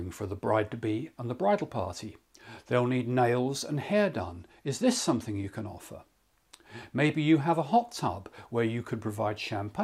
for the bride to be and the bridal party? They'll need nails and hair done. Is this something you can offer? Maybe you have a hot tub where you could provide champagne